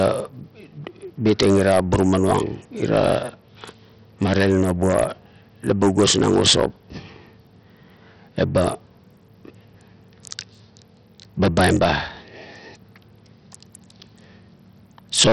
la bet ira burana nuang ira mare la nuabua la ba ugosmeng u sop uba babaim ba. sop